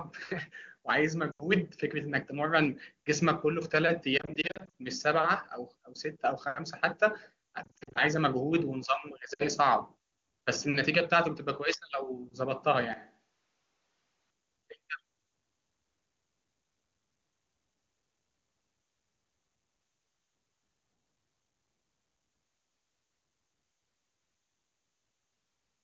وعايز مجهود فكره انك تمرن جسمك كله في ثلاث ايام ديت مش سبعه او او سته او خمسه حتى بتبقى عايزه مجهود ونظام غذائي صعب بس النتيجه بتاعته بتبقى كويسه لو ظبطتها يعني